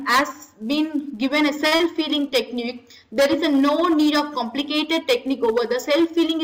has been given a self-healing technique there is a no need of complicated technique over the self-healing